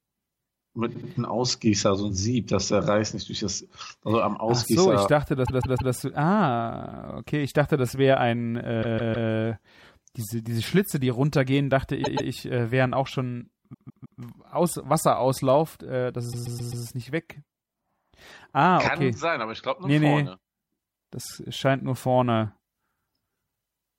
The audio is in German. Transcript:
mit einem Ausgießer, so ein Sieb, dass der Reis nicht durch das, also am Ausgießer. Ach so, ich dachte, dass, ah, okay, ich dachte, das wäre ein, äh, diese, diese Schlitze, die runtergehen, dachte ich, äh, wären auch schon aus, Wasser Wasserauslauf, äh, dass es nicht weg. Ah, okay. Kann sein, aber ich glaube nur nee, vorne. Nee. Das scheint nur vorne.